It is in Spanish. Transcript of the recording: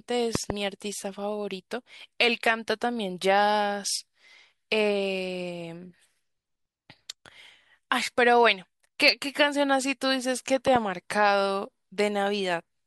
es mi artista favorito. Él canta también jazz, em, Ay, pero bueno, ¿qué, qué canción así tú dices que te ha marcado de Navidad?